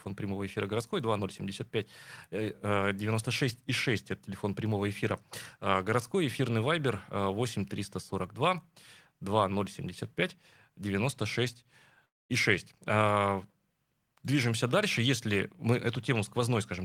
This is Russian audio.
прямого эфира городской, 2075-96,6, это телефон прямого эфира городской, эфирный вайбер 8342 2075 96 и 6. Движемся дальше. Если мы эту тему сквозной, скажем